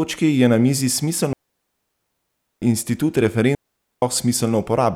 točki je na mizi smiselno institut referenduma sploh smiselno uporabljamo?